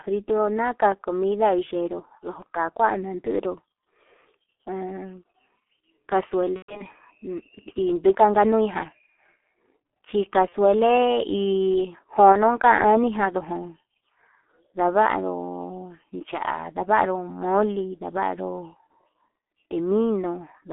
fritonro naka comida nuyeró nduu kanjuan ndandero, kuan casuele iin ndukanka nuiján chi casuele hi jonokan ndidan o'on ndavru cha'a ndavaru moli ndavaru timinu